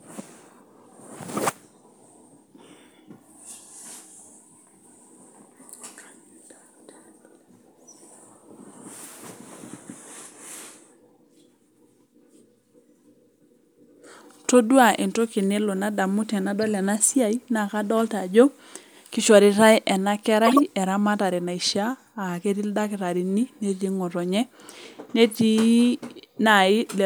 Todua entoki nelo nadamu tenadol ena siai naa, kadolita ajo kishoritae ena kerai eramatare naishia, ah ketii ildakitarini, netii ngotonye netii nai